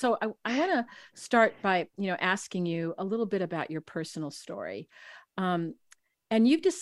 so I, I want to start by you know asking you a little bit about your personal story. Um, and you've